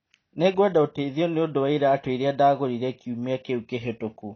Nĩngwenda ũteithio nĩ ũndũ wa iraatũ iria ndagũrire kiumia kĩrĩa kĩhĩtũku